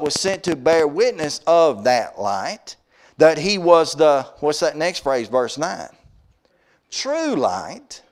was sent to bear witness of that light, that He was the, what's that next phrase, verse 9? true light,